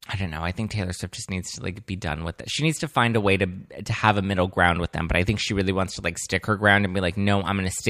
I don't know. I think Taylor Swift just needs to like be done with it. She needs to find a way to to have a middle ground with them. But I think she really wants to like stick her ground and be like, no, I'm going to stick